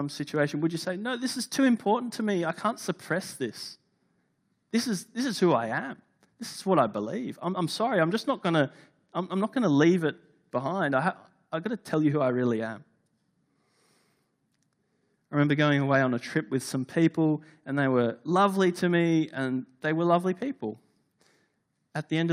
situation, would you say, No, this is too important to me. I can't suppress this. This is, this is who I am. This is what I believe. I'm, I'm sorry, I'm just not going to. I'm, I'm not going to leave it behind. I I've got to tell you who I really am. I remember going away on a trip with some people, and they were lovely to me, and they were lovely people. At the end